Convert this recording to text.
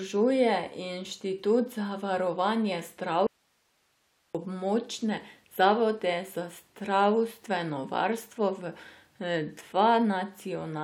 združuje Inštitut za varovanje zdravja območne zavode za zdravstveno varstvo v dva nacionalna